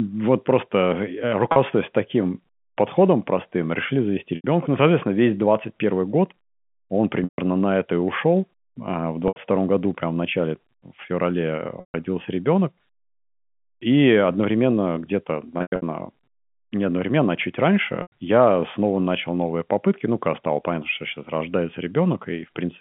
вот просто э, руководствуясь таким подходом простым решили завести ребенка. Ну, соответственно, весь 21 год он примерно на это и ушел. А в 22 году, прямо в начале, в феврале родился ребенок. И одновременно где-то, наверное, не одновременно, а чуть раньше, я снова начал новые попытки. Ну-ка, стало понятно, что сейчас рождается ребенок, и, в